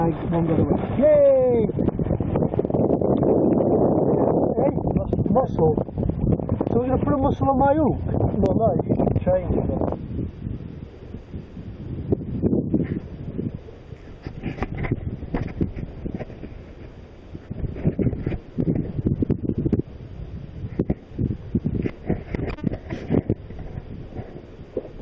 bag, one got away. Yay! Hey, muscle. So we're going to put a mussel on my hook? Well, no, you should change it.